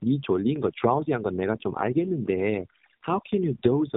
네 졸린 거, drowsy한 건 내가 좀 알겠는데 how can you doze